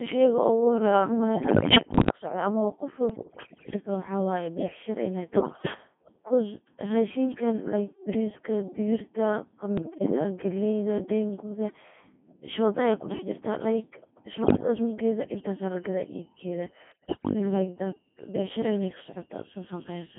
sheyga ugu horeeyo aan umaleynayo meeshan inuu kasocdo ama qof walbo uu kufikiri karo waxaa waye becshira inaay toho,[cause]raashinka[like] bariiska, digirta, qamadiida, galeyda, deenguuda, shooda ayeey kudax jirtaa, shodadaas mugeeda intaas ayaa lagadaaya iibkeeda,[something like that] becshira inaay kasocoto, saas ayaan qiyaasa.